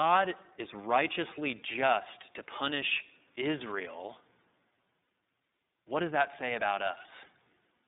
God is righteously just to punish Israel, what does that say about us?